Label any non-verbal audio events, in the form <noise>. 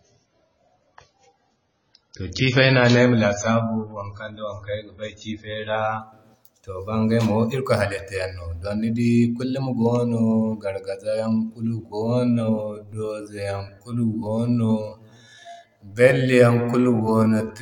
<noise> To kifey no ane ayma ci wokan ŋda wokan ayga bay. To ba iŋgay mo kulu irikoy halitta yan no, zama ni di kulum yaŋ gono gargaza yan gono dooza yaŋ kulu goono, bello yan kulu goono